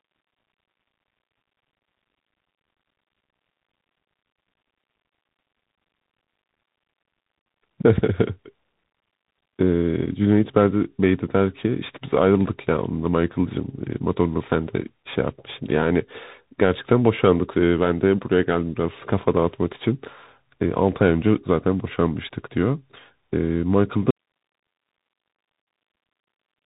Ee, Cüneyt Berdi Bey de der ki işte biz ayrıldık ya onunla Michael'cığım e, Madonna sen de şey yapmışsın yani gerçekten boşandık Ee, ben de buraya geldim biraz kafa dağıtmak için Ee, Altı ay önce zaten boşanmıştık diyor. Ee, Michael da